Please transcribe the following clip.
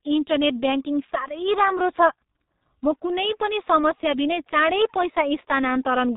Internet banking साह्रै राम्रो छ। म कुनै पनि समस्या बिनै चाँडै पैसा स्थानान्तरण